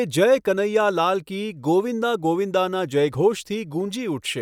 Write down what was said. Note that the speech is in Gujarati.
જય કનૈયા લાલ કી, ગોવિંદા ગોવિંદાના જયઘોષથી ગુંજી ઉઠશે.